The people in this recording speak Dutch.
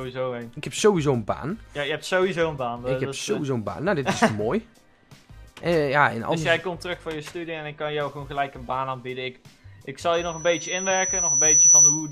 sowieso een. Ik heb sowieso een baan. Ja, je hebt sowieso een baan. ik dus heb eh, sowieso een baan. Nou, dit is mooi. Eh, ja, en dus anders... Dus jij komt terug van je studie en ik kan jou gewoon gelijk een baan aanbieden. Ik, ik zal je nog een beetje inwerken, nog een beetje van hoe